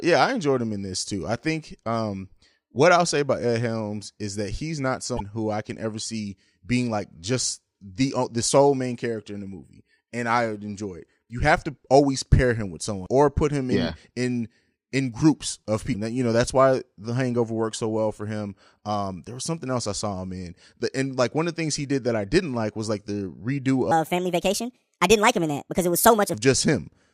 yeah, I enjoyed him in this too. I think um, what I'll say about Ed Helms is that he's not someone who I can ever see being like just the uh, the sole main character in the movie, and I enjoy it. You have to always pair him with someone or put him in yeah. in in groups of and that you know that's why the hangover worked so well for him um there was something else i saw him in the and like one of the things he did that i didn't like was like the redo of family vacation I didn't like him in that because it was so much of just him.